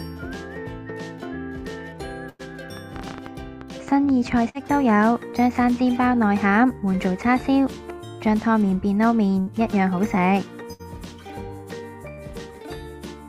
新意菜式都有，將生煎包內餡換做叉燒，將湯麵變撈麵一樣好食。